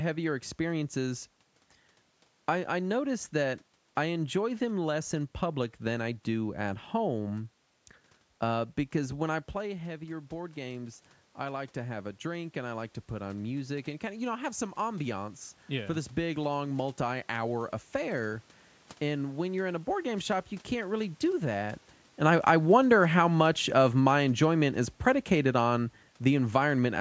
heavier experiences, I I notice that I enjoy them less in public than I do at home. Uh, because when I play heavier board games, I like to have a drink and I like to put on music and kind of you know have some ambiance yeah. for this big long multi-hour affair. And when you're in a board game shop, you can't really do that. And I, I wonder how much of my enjoyment is predicated on the environment